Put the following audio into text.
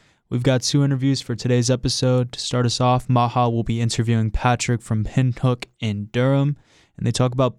We've got two interviews for today's episode. To start us off, Maha will be interviewing Patrick from Pinhook in Durham, and they talk about